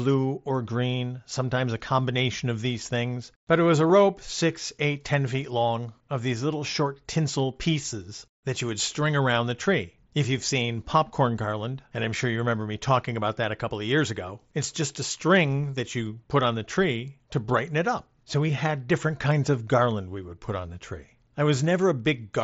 blue or green, sometimes a combination of these things. But it was a rope six, eight, ten feet long of these little short tinsel pieces that you would string around the tree. If you've seen popcorn garland, and I'm sure you remember me talking about that a couple of years ago, it's just a string that you put on the tree to brighten it up. So we had different kinds of garland we would put on the tree. I was never a big